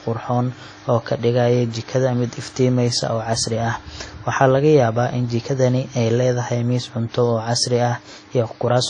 qurxoon oo ka dhigaya jikada mid iftiimaysa oo casri ah. Waxaa laga yaabaa in jikadani ay leedahay miis cunto oo casri ah iyo kuraas